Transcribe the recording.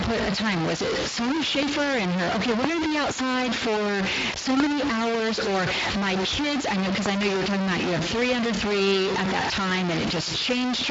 put a time? Was it Sonia Schaefer and her, okay, we're going to be outside for so many hours or my kids i know because i know you were talking about you have three under three at that time and it just changed